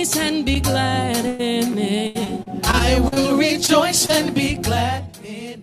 and be glad in it. I will rejoice and be glad in